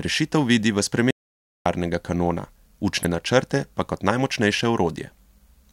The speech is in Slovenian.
Rešitev vidi v spremembi literarnega kanona, učne načrte pa kot najmočnejše orodje.